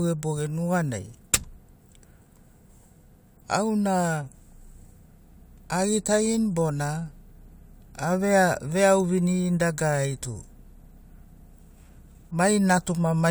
bogeboge nuganai auna agitarini bona aveauvirini dagarari tu mai natuma